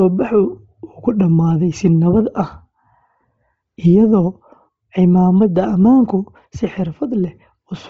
soo baxu uu ku dhammaaday si nabad ah, iyadoo ciidamada ammaanku si xirfad leh u